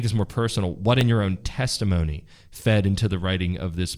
this more personal, what in your own testimony fed into the writing of this